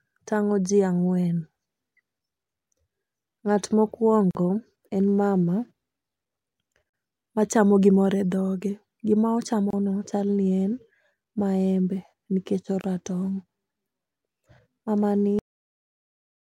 tang'o jii ang'wen . Ng'at mokwongo en mama machamo gimoro e dhoge gimochamo no chal ni en maembe nikech oratong' . Mama ni sikat